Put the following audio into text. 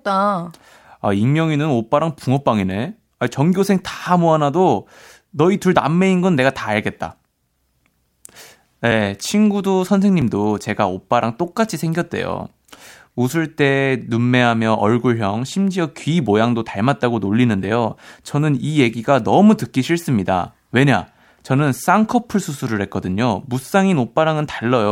생겼다. 아, 익명이는 오빠랑 붕어빵이네. 아, 전교생 다 모아놔도 너희 둘 남매인 건 내가 다 알겠다. 네, 친구도 선생님도 제가 오빠랑 똑같이 생겼대요. 웃을 때 눈매하며 얼굴형, 심지어 귀 모양도 닮았다고 놀리는데요. 저는 이 얘기가 너무 듣기 싫습니다. 왜냐? 저는 쌍꺼풀 수술을 했거든요. 무쌍인 오빠랑은 달라요.